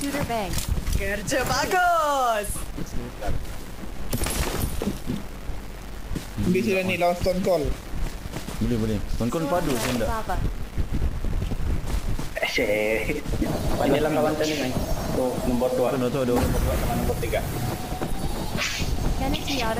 Tutor Bank. Kerja bagus. Boleh sila ni lawan Stone Boleh boleh. Stone call padu saya enggak. Apa-apa. Eh. Pandailah kawan tadi ni. Tu nombor 2. Tu nombor 2. nombor 3. Tene tiara